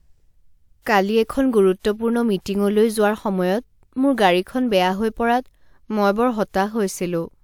কালি এখন গুৰুত্বপূৰ্ণ মিটিংলৈ যোৱাৰ সময়ত মোৰ গাড়ীখন বেয়া হৈ পৰাত মই বৰ হতাশ হৈছিলো।